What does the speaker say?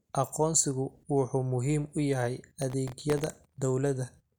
Aqoonsigu wuxuu muhiim u yahay adeegyada dawladda.